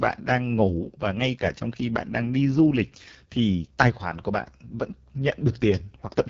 bạn đang ngủ và ngay cả trong khi bạn đang đi du lịch thì tài khoản của bạn vẫn nhận được tiền hoặc thậm